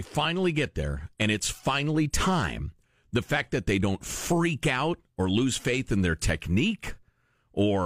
finally get there, and it's finally time. The fact that they don't freak out or lose faith in their technique or